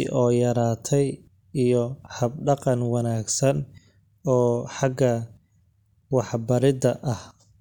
oo yaraatay iyo hab-dhaqan wanaagsan oo xagga waxbaridda ah.